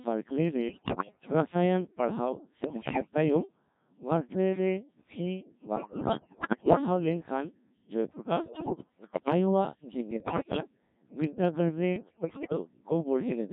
Berkeley ᱨᱮ ᱨᱚᱥᱟᱭᱚᱱ ᱯᱟᱲᱦᱟᱣ ᱥᱮᱢᱤᱥᱴᱟᱨ ᱛᱟᱭᱚᱢ, ᱵᱟᱨᱠᱞᱮᱹ ᱨᱮ ᱯᱷᱤ ᱵᱟᱨ ᱜᱩᱱ ᱵᱟᱲᱦᱟᱣ ᱞᱮᱱ ᱠᱷᱟᱱ ᱡᱚᱭᱯᱨᱚᱠᱟᱥ ᱫᱚ ᱟᱭᱳᱣᱟ ᱡᱮᱜᱮᱫᱡᱟᱠᱟᱛ ᱵᱤᱨᱫᱟᱹ ᱜᱟᱲ ᱨᱮ ᱩᱪᱟᱹᱲᱚᱜ ᱠᱚ ᱵᱚᱦᱲᱮ